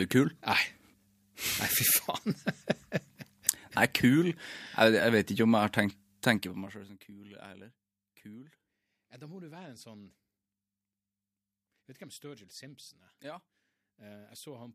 du er kul? Nei. Nei, fy faen. Nei, kul jeg, jeg, vet ikke om jeg har tenkt, tenker på meg sjøl som kul, jeg heller. Kul? Ja, da må du være en sånn Jeg vet ikke hvem Sturgill Simpson er. Ja. Eh, jeg så han